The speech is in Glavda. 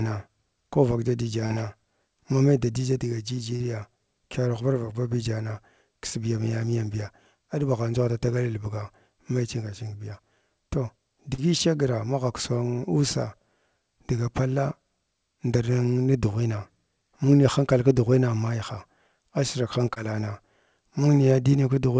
ko vak dadijana mung dadiji digi jiririri kyaowar ghubarg vak babəjana ksbi anyamiyami aɗba agha ndʒa da tagar albuga mai chnga chingi toh digi shagran magh ksaann ussa dga palla ndar nun ni dughwins mung ni hankal kdughwina maiha asira khankalama mung naddini kolughwins